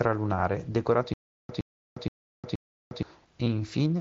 lunare, decorato e, infine,